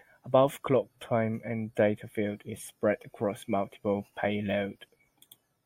Above clock time and data field is spread across multiple payload.